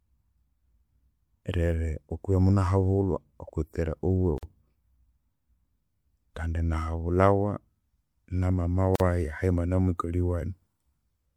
riri okwibya imunahabulhwa okwitsira obwabu kandi nahabulhawa namawayi hayima namukali wayi.